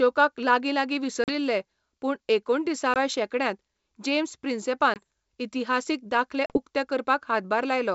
अशोकाक लागींलागीं विसरिल्ले, पूण एकुणिसाव्या शेकड्यांत, जेम्स प्रिन्सॅपान इतिहासीक दाखले उक्ते करपाक हातभार लायलो.